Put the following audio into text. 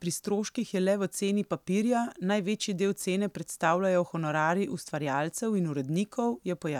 pri stroških je le v ceni papirja, največji del cene predstavljajo honorarji ustvarjalcev in urednikov, je